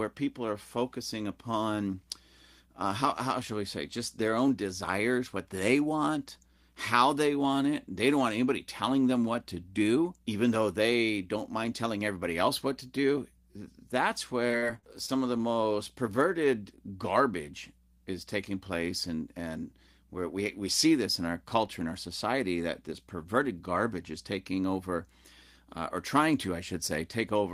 where people are focusing upon uh, how, how shall we say just their own desires what they want how they want it they don't want anybody telling them what to do even though they don't mind telling everybody else what to do that's where some of the most perverted garbage is taking place and and where we, we see this in our culture in our society that this perverted garbage is taking over uh, or trying to i should say take over